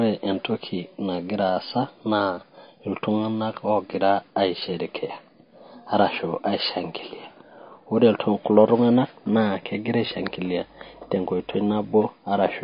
Ore entoki nagira aasa naa iltung'anak ogira aisherekea arashu aishangilia ore kulo tung'anak naa kegira aishangilia tenkoitoi nabo arashu